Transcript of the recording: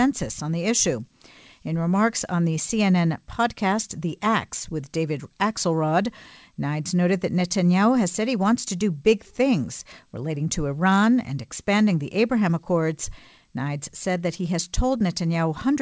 consensus on the issue. In remarks on the CNN podcast The Axe with David Axelrod, Nides noted that Netanyahu has said he wants to do big things relating to Iran and expanding the Abraham Accords, Nides said that he has told Netanyahu hundreds